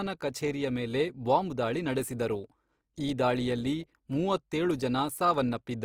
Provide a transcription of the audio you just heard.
ಕಛೇರಿಯ ಮೇಲೆ ಬಾಂಬ್ ದಾಳಿ ನಡೆಸಿದರು, ಈ ದಾಳಿಯಲ್ಲಿ ಮೂವತ್ತೇಳು ಜನ ಸಾವನ್ನಪ್ಪಿದರು.